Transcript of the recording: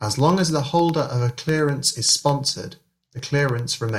As long as the holder of a clearance is sponsored, the clearance